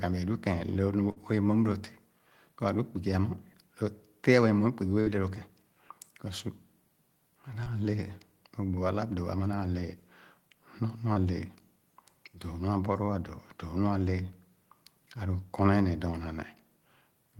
ke͂n be͂e͂ lu kɛ̃ɛ̃n. Lõ nu we͂e͂ müm lõ teh. Kɔ á'lu kpugi amà, tẽh a'wẽẽ müm kpugi we͂e͂ le lõ ke͂n. O'su a'nãã lee é gbo a'lãp dõõ amà naa lee. Lu nu a'le͂e͂, dõõ nua bɔɔlõõ a'dõõ; dõõ nu a'le͂e͂; a'lõ o'kɔnèè neh dɔɔna ne͂h. Bii